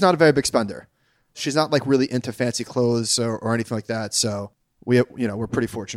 not a very big spender. She's not like really into fancy clothes or, or anything like that. So we, you know, we're pretty fortunate